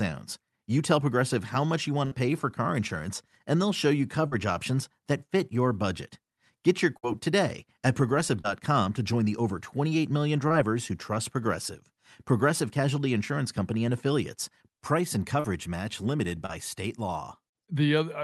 sounds. You tell Progressive how much you want to pay for car insurance, and they'll show you coverage options that fit your budget. Get your quote today at progressive.com to join the over 28 million drivers who trust Progressive. Progressive Casualty Insurance Company and Affiliates. Price and coverage match limited by state law. The other,